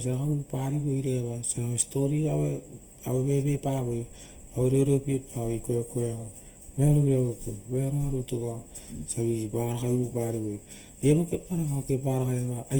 osia ragai uyuparivoi osia siposipo pavoi aue vevepavoi au e reorepie pavoi koekoe iava, vearovira rutu, vearoa rutu vao viva ragai uvuparivoi evo kepa'ragaa okepa iava